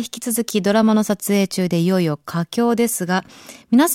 引き続きドラマの撮影中でいよいよ佳境ですが皆さ